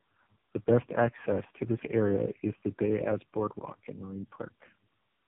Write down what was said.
The best access to this area is the Day-as Boardwalk and Marine Park.